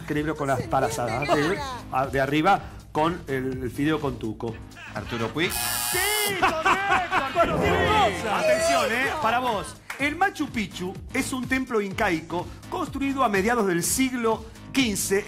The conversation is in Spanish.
creíble con las parasadas ¿eh? ah, de arriba con el, fideo con tuco. Arturo Puig. ¡Sí! ¡Correcto! Atención, ¿eh? Para vos. El Machu Picchu es un templo incaico construido a mediados del siglo XV